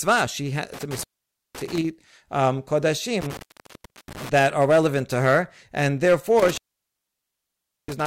mitzvah. She ha- eat um, kodashim that are relevant to her, and therefore